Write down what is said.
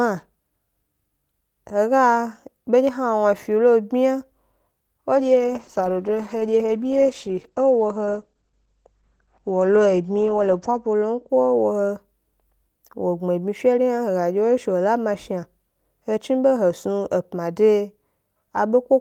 he ga bedye hna wna fi lo bmya, edye sadodo yi he dye he byi 'wye shi e wo he wo lo ebmyi wo lo bwa bwe lo m, ko e wo wo wo gbmi 'bmyi feri hna m, he ga dye wo 'wye shi wo la mashna, he chni be he snu epma de abe